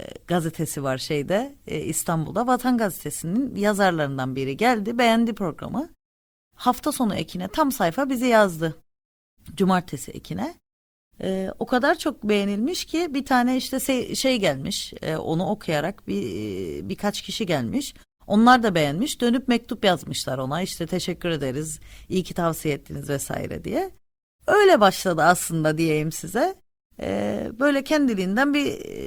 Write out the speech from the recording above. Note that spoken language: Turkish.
gazetesi var şeyde e, İstanbul'da. Vatan gazetesinin yazarlarından biri geldi beğendi programı. Hafta sonu Ekin'e tam sayfa bizi yazdı. Cumartesi Ekin'e. E, o kadar çok beğenilmiş ki bir tane işte şey, şey gelmiş e, onu okuyarak bir e, birkaç kişi gelmiş. Onlar da beğenmiş dönüp mektup yazmışlar ona işte teşekkür ederiz iyi ki tavsiye ettiniz vesaire diye. Öyle başladı aslında diyeyim size. Ee, böyle kendiliğinden bir